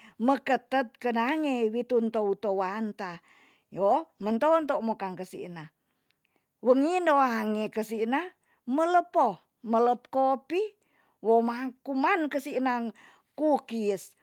me ketet kenange witun tou towanta yo mento wonto mokang kasi ina wo ngindo haange kesi ina melepo. melep kopi wo ma kuman kesi inang kukis.